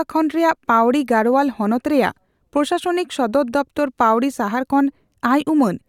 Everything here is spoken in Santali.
ᱩᱛᱛᱚᱨᱟᱠᱷᱚᱸᱰ ᱨᱮᱭᱟᱜ ᱯᱟᱣᱨᱤ ᱜᱟᱲᱳᱣᱟᱞ ᱦᱚᱱᱚᱛ ᱨᱮᱭᱟᱜ ᱯᱨᱚᱥᱟᱥᱚᱱᱤᱠ ᱥᱚᱫᱚᱨ ᱫᱚᱯᱛᱚᱨ ᱯᱟᱹᱣᱨᱤ ᱥᱟᱦᱟᱨ ᱠᱷᱚᱱ ᱟᱭᱩᱢᱟᱹᱱ